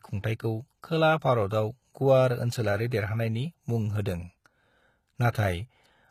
खुंथाइखौ खोला भारतआव गुवार ओनसोलारि देरहानायनि मुं होदों, नाथाइ